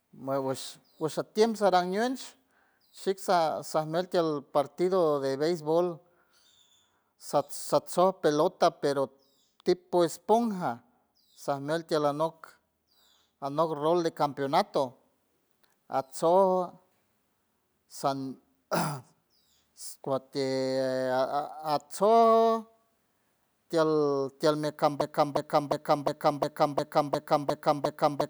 Meawash gusha tiem saran ñuewsh shix sa san nield tield partido de beisbool sat satso pelota pero tipo esponja samield ti ala nok anok rol de campeonato atso san cuatie atso tiald tiald mi cambay